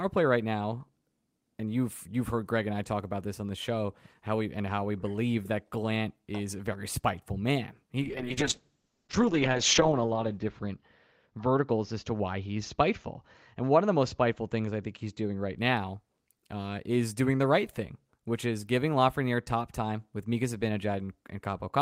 play right now, and you've you've heard Greg and I talk about this on the show, how we and how we believe that Gallant is a very spiteful man. He and he just truly has shown a lot of different verticals as to why he's spiteful. And one of the most spiteful things I think he's doing right now uh, is doing the right thing which is giving Lafreniere top time with Mika Zibanejad and, and Kaapo